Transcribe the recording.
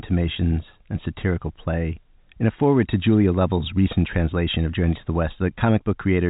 intimations and satirical play in a foreword to Julia Lovell's recent translation of Journey to the West, the comic book creator